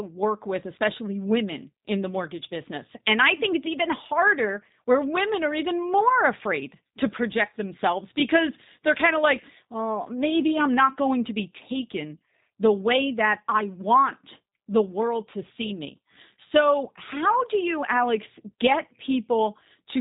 work with especially women in the mortgage business. And I think it's even harder where women are even more afraid to project themselves because they're kind of like, "Oh, maybe I'm not going to be taken the way that I want the world to see me." So, how do you Alex get people to